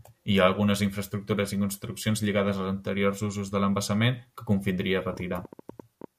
Hi ha algunes infraestructures i construccions lligades als anteriors usos de l'embassament, que convindria retirar.